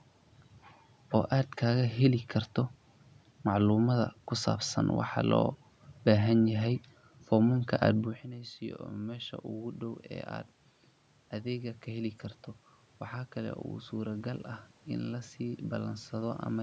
oo aad kaga heli karto maclumada kusabsan waxa lobahyaha ogu foomka aad buxiineyso mesha ogu daawo oo ad kaheli karto waaxa kale oo sura gal ah in lasi balansado ama